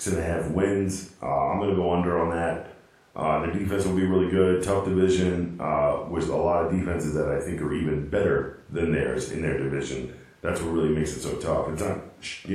and a half wins. Uh, I'm gonna go under on that. Uh, the defense will be really good. Tough division uh, with a lot of defenses that I think are even better than theirs in their division. That's what really makes it so tough. It's not, you